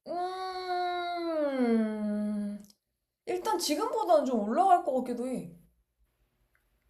음, 일단 지금보다는 좀 올라갈 것 같기도 해.